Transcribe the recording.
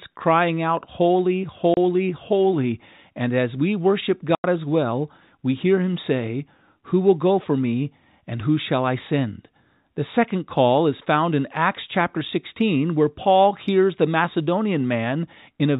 crying out, Holy, holy, holy. And as we worship God as well, we hear Him say, Who will go for me, and who shall I send? The second call is found in Acts chapter 16, where Paul hears the Macedonian man in a